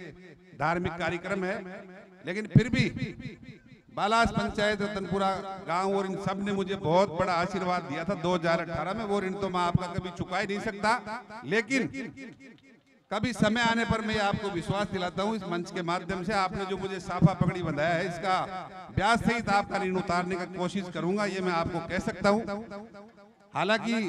एक धार्मिक कार्यक्रम है लेकिन फिर भी बालास पंचायत रतनपुरा गांव और इन सब ने मुझे बहुत बड़ा आशीर्वाद दिया था 2018 में वो ऋण तो मैं आपका कभी चुका ही नहीं सकता लेकिन कभी समय आने पर मैं आपको विश्वास दिलाता हूँ इस मंच के माध्यम से आपने जो मुझे साफा पकड़ी बनाया है इसका ब्याज सहित आपका ऋण उतारने का कोशिश करूंगा ये मैं आपको कह सकता हूँ